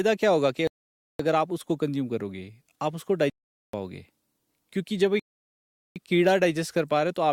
क्या होगा कि अगर आप उसको कंज्यूम करोगे आप उसको पाओगे क्योंकि जब एक कीड़ा डाइजेस्ट कर पा रहे तो आप